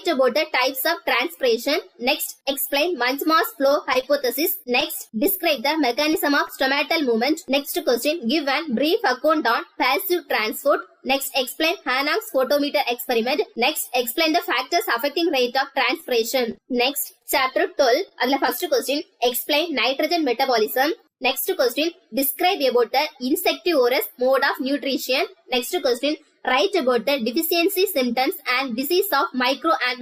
about the types of transpiration. Next, explain Munch mass flow hypothesis. Next, describe the mechanism of stomatal movement. Next question: Give an brief account on passive transport. Next, explain Ganong's potometer experiment. Next, explain the factors affecting rate of transpiration. Next, chapter 12, The first question, explain nitrogen metabolism. Next question, describe about the insectivorous mode of nutrition. Next question, Write about the deficiency symptoms and disease of micro and